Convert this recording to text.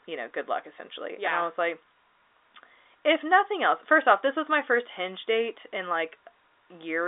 You know, good luck, essentially. Yeah. And I was like, if nothing else, first off, this was my first hinge date in like years.